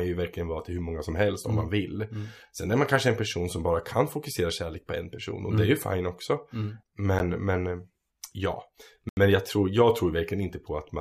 ju verkligen vara till hur många som helst mm. om man vill. Mm. Sen är man kanske en person som bara kan fokusera kärlek på en person och det mm. är ju fine också. Mm. Men, men ja. Men jag tror, jag tror verkligen inte på att